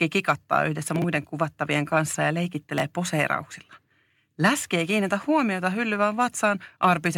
kikattaa yhdessä muiden kuvattavien kanssa ja leikittelee poseerauksilla. Läski ei kiinnitä huomiota hyllyvään vatsaan, arpisen